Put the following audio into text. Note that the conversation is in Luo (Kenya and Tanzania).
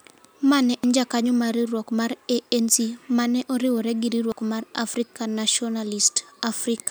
ma ne en jakanyo mar riwruok mar ANC ma ne oriwore gi riwruok mar African Nationalist "African",